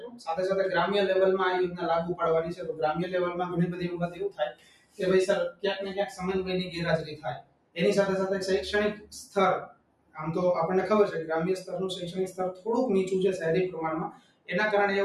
સાથે સાથે ગ્રામ્ય લેવલમાં આ યોજના લાગુ પાડવાની છે તો ગ્રામ્ય લેવલમાં ઘણી બધી વખત એવું થાય કે ભાઈ સર ક્યાંક ને ક્યાંક સમન્વયની ગેરહાજરી થાય એની સાથે સાથે શૈક્ષણિક સ્તર આમ તો આપણને ખબર છે ગ્રામ્ય સ્તરનું શૈક્ષણિક સ્તર થોડુંક નીચું છે શહેરી પ્રમાણમાં એના કારણે